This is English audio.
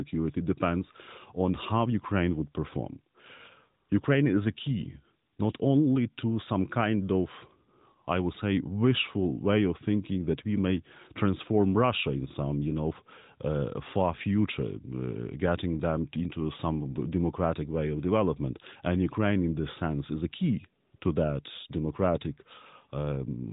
security depends on how Ukraine would perform. Ukraine is a key, not only to some kind of I would say wishful way of thinking that we may transform Russia in some, you know, uh, far future, uh, getting them into some uh, democratic way of development. And Ukraine, in this sense, is a key to that democratic, um,